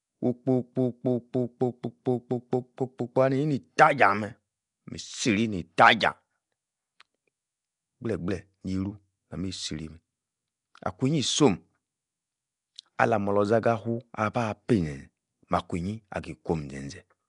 okpo-kpo-kpo-kpo-kpo-kpo-kpo-kpo-kpo aleini-yi-ni-tajan-meh, misiri ni tajan gbleh-gbleh nii-ru na-misiri-meh, akwinyi isom, alamor-loza agafu abah-bi-mi-zenze, makwinyi agi kwom zenze